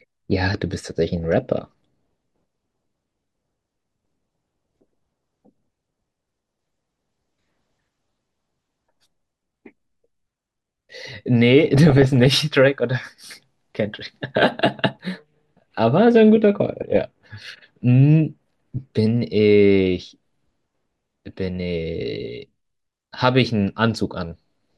Ja, du bist tatsächlich ein Rapper. Nee, du bist nicht Drake oder Kendrick. Aber so ein guter Call, ja. Hm, Bin ich, bin ich, habe ich einen Anzug an?